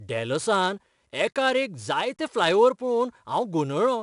डॅलसांत एकार एक जायते फ्लायओव्हर पळोवन हांव गोंदळ्ळो.